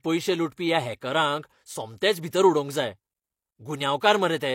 पयशें लुटपी ह्या हॅकरांक सोमतेच भितर उडोवंक जाय. गुन्यांवकार मरे ते.